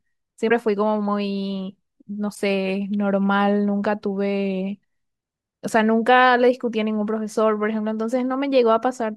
siempre fui como muy, no sé, normal, nunca tuve O sea, nunca le discutí a ningún profesor, por ejemplo, entonces no me llegó a pasar